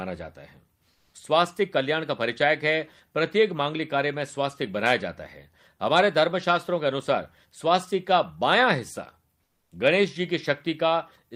माना जाता है स्वास्थ्य कल्याण का परिचायक है प्रत्येक मांगलिक कार्य में स्वास्थ्य बनाया जाता है हमारे धर्मशास्त्रों के अनुसार स्वास्थ्य का बायां हिस्सा गणेश जी की शक्ति का